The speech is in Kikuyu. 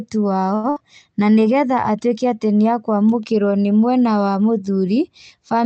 wao, na nĩgetha atuĩke atĩ nĩ akũamũkĩrwo nĩ mwena wa mũthuri